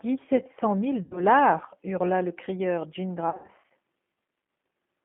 Dix-sept cent mille dollars ! hurla le crieur Gingrass.